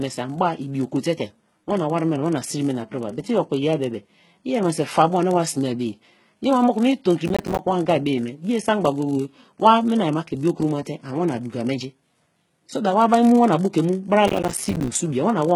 menise an ba ibi o kowo te ke wani wari be na. wana siri ne na priba but i okon ye-a bebe. ereba menise fa bu ani wa sme be-e. ye-wa moku me tomkri me te moku wa anga bei me. ye sangba go-go-e wa minai ma ke bio kroma te ani wana duka menji so that wa bra wana bu ke mu bra lala sin bu su bia. wana